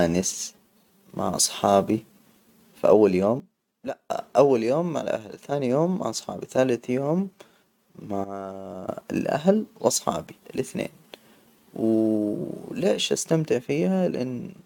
أستأنس مع أصحابي في أول يوم، لأ، أول يوم مع الأهل، ثاني يوم مع أصحابي، ثالث يوم مع الأهل وأصحابي الإثنين، و ليش أستمتع فيها لأن